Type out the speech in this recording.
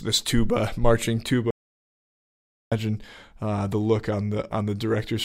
this tuba marching tuba imagine uh, the look on the on the director's